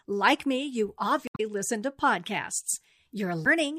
Like me, you obviously listen to podcasts. You're learning,